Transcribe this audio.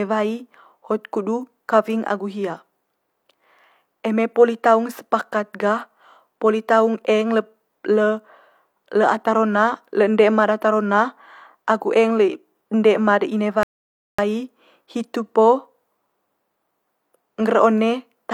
inewai hot kudu kawing agu hia. Eme poli taung's sepakat gah poli taung eng le- le- le ata rona le ende ema data rona agu eng le ende ema de ine wai hitu po ngger one